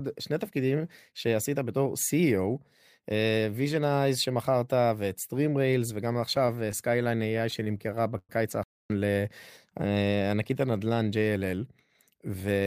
שני תפקידים שעשית בתור CEO ויז'נייז uh, שמכרת ואת סטרים ריילס וגם עכשיו סקייליין אה, AI שנמכרה בקיץ האחרון לענקית אה, הנדל"ן JLL והגעת